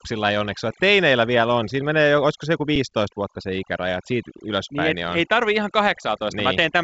lapsilla ei onneksi ole. Teineillä vielä on. Siinä menee, jo, olisiko se joku 15 vuotta se ikäraja, että siitä ylöspäin niin, et, on. Ei tarvi ihan 18. Niin. Mä teen